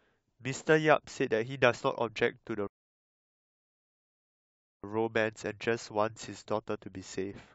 mister Yap said that he does not object to the romance and just wants his daughter to be safe